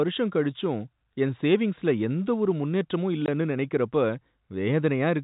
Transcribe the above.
வருஷம் கழிச்சும் என் சேவிங்ஸ்ல எந்த ஒரு முன்னேற்றமும் இல்லனு நினைக்கிறப்ப வேதனையா இருக்கு.